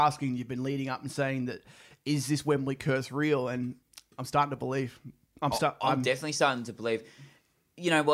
asking, you've been leading up and saying that is this Wembley curse real? And I'm starting to believe. I'm, oh, sta- I'm, I'm definitely starting to believe. You know